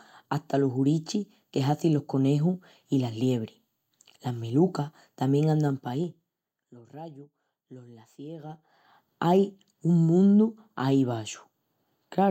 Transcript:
comu sonin pos la ballena i el galfín. Alogu tamién ain las tortugas marinas, que paquí les izimus galápagus. Tamién las culebrinas, las salamanquesas. Güenu,